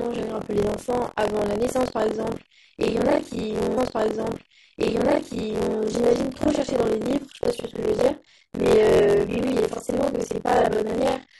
gérer un peu les enfants avant la naissance, par exemple. Et il y en a qui vont, j'imagine, trop chercher dans les livres, je sais pas si tu vois ce que je veux dire, mais, euh, mais oui, et forcément que c'est pas la bonne manière.